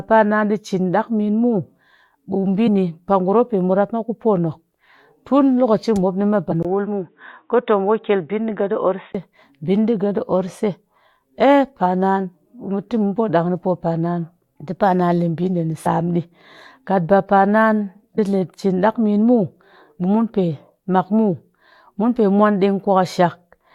a panan ɗii cin ɗak min muw ɓɛ ɓiini pak ngurum mop pe muaraap ku poonok tun lokai mɨ mop ni bani wul muw, kɨtong kɨ kyel bindiga ɗi orrse bindiga ɗii orse aɛh panaan mɨti mun poo ɗangni poo panaan tɨ panaan le ɓiiɗeni sam ɗii, kat ba pannan ɗiile cin ɗak min muw mun pe makmuw mun pe mwan ɗeng kwakashak